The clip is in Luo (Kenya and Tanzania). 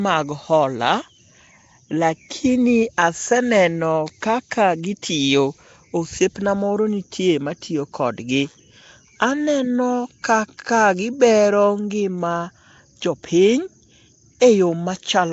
mag hola lakini aseneno kaka gitiyo. Osiepna moro nitie matiyo kodgi. Aneno kaka gibero ngima jopiny e yo machalo